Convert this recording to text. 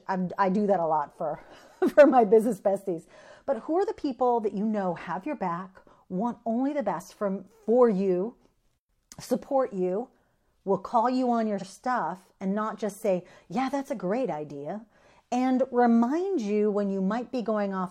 I'm, I do that a lot for for my business besties. But who are the people that you know have your back, want only the best from for you, support you, will call you on your stuff and not just say, Yeah, that's a great idea, and remind you when you might be going off